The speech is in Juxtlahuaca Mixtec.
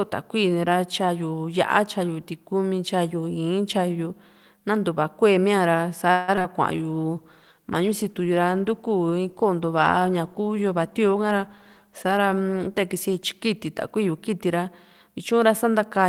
takui ra tya yu yá´a tyayu tikumi tyayu ii´n tyayu na ntu´va kuemia ra sa´ra kua´yu mañu situ yu ra ntuku in konto va´a ña kuu yuva tíoo ka´ra sara ta ikisíaa yu tyi kiti takui yu kiti ra vityu ra sakantaka